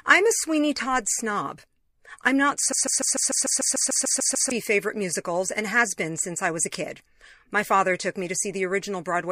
I'm a Sweeney Todd snob. I'm not three favorite musicals and has been since I was a kid. My father took me to see the original Broadway